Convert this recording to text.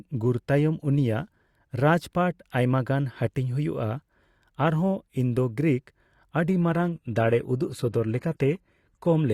ᱜᱩᱨ ᱛᱟᱭᱚᱢ ᱩᱱᱤᱭᱟᱜ ᱨᱟᱡᱽᱯᱟᱴ ᱟᱭᱢᱟ ᱜᱟᱱ ᱦᱟᱹᱴᱤᱧ ᱦᱩᱭᱩᱜᱼᱟ ᱟᱨᱦᱚᱱ ᱤᱱᱫᱳᱼᱜᱨᱤᱠ ᱟᱹᱰᱤ ᱢᱟᱨᱟᱝ ᱫᱟᱲᱮ ᱩᱫᱩᱜ ᱥᱚᱫᱚᱨ ᱞᱮᱠᱟᱛᱮ ᱠᱚᱢ